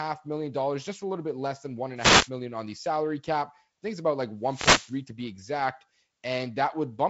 half million dollars, just a little bit less than one and a half million on the salary cap. I think it's about like 1.3 to be exact and that would bump